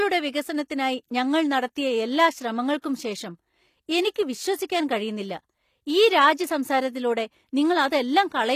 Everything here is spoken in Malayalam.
വികസനത്തിനായി ഞങ്ങൾ നടത്തിയ എല്ലാ ശ്രമങ്ങൾക്കും ശേഷം, എനിക്ക് വിശ്വസിക്കാൻ കഴിയുന്നില്ല, ഈ രാജി സംസാരത്തിലൂടെ നിങ്ങൾ അതെല്ലാം